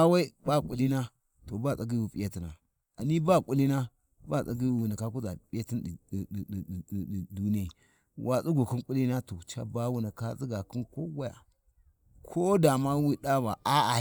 we, ba ƙulina ba tsagyi wi p’iyatina ghani ba ƙulina ba tsagyi wi wundaka kuʒa piyatin ɗi duniyai, wa tsigu khin kulina to caba wuni kakun kowaya kodama wi ɗaba a'a